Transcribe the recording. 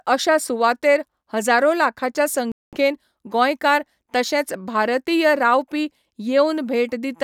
अश्या सुवातेर हजारों लाखाच्या संख्येन गोंयकार तशेंच भारतीय रावपी येवन भेट दितात